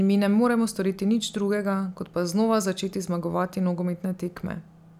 mi ne moremo storiti nič drugega, kot pa znova začeti zmagovati nogometne tekme.